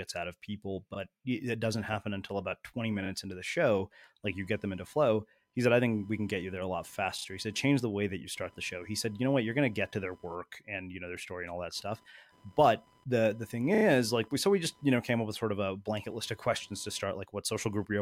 out of people, but it doesn't happen until about 20 minutes into the show. Like you get them into flow he said, I think we can get you there a lot faster. He said, change the way that you start the show. He said, you know what, you're going to get to their work and, you know, their story and all that stuff. But the, the thing is like we, so we just, you know, came up with sort of a blanket list of questions to start, like what social group were you